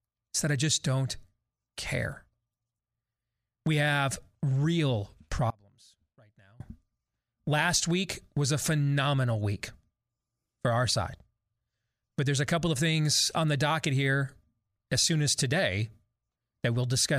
It's that I just don't care. We have real problems Last week was a phenomenal week for our side. But there's a couple of things on the docket here as soon as today that we'll discuss